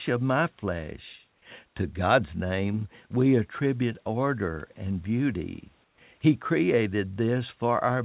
of my flesh. To God's name, we attribute order and beauty. He created this for our